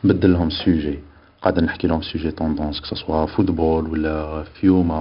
نبدلهم سوجي, قادر نحكيلهم في سوجي طوندونس كو ساسوا فوطبول و لا فيوما